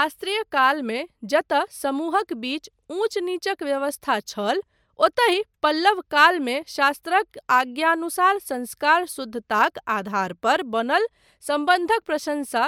शास्त्रीय कालमे जतय समूहक बीच ऊँच नीचक व्यवस्था छल, ओतहि पल्लव कालमे शास्त्रक आज्ञानुसार संस्कार शुद्धताक आधार पर बनल सम्बन्धक प्रशंसा